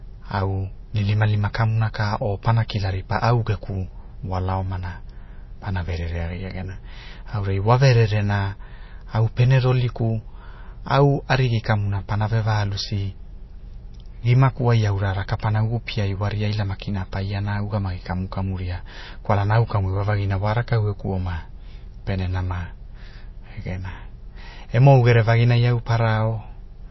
Au- nilimalima kamuna ka o pana kila ripa au geku, wala omana, pana verere agia gena, geurai wa vererena au pene roliku, au arigi kamuna pana ve ra lusi, giamaku ai aura raka pana ugu piai iwa ria ila makina pai ana ugamagi kamu kamu ria, kwalana au kamu iwavagina wa rakau eku oma pene nama, gena, e mou gerevaginai au para ao,